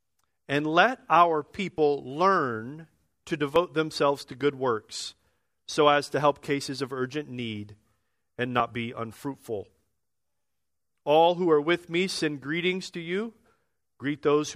and let our people learn to devote themselves to good works so as to help cases of urgent need and not be unfruitful. All who are with me send greetings to you. Greet those